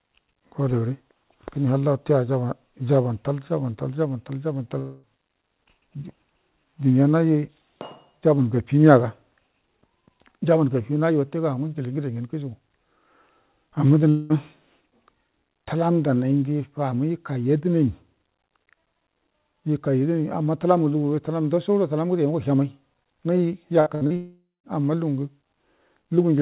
ngo adare kəne halla wute halla jabantal jabantal jabantal jabantal duniya naji jaban gafi miyaga jabangaffima naji wute gau nga njili ngəde ngeu gujugu amma dənaiya təlam ndanai ngə ikama ika yedənami ika yedəkami amma tzlam ngə luguwa təlam ndashodo təlam ngəde nga hyamai nga yaka nga amma lugu ngə lngu njili